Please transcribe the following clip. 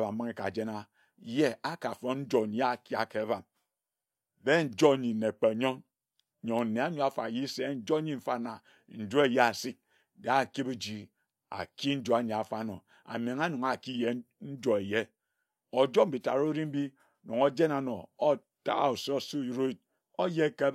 ohebambinghe ka jena ye akafon njor nyia akak kebam de njor nyi nne kpe nyor, nyor anyor afayi se njor nyi mfana njor eye asid de akebe eji aki njor anyi afarnor anne nanonga aki je njor eye ojor mbitad ore mbi nor ojenanor otari osisuwuriwud oje ka